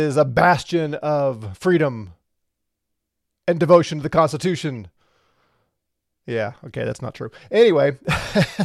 is a bastion of freedom and devotion to the Constitution. Yeah, okay, that's not true. Anyway,